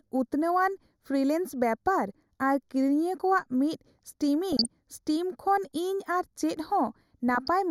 ᱩᱛᱱᱟᱹᱣ ᱟᱱ ᱯᱷᱨᱤᱞᱮᱱᱥ ᱵᱮᱯᱟᱨ ᱟᱨ ᱠᱤᱨᱤᱧᱤᱭᱟᱹ ᱠᱚᱣᱟᱜ ᱢᱤᱫ ᱥᱴᱤᱢᱤᱝ ᱥᱴᱤᱢ ᱠᱷᱚᱱ ᱤᱧ ᱟᱨ ᱪᱮᱫ ᱦᱚᱸ ᱱᱟᱯᱟᱭ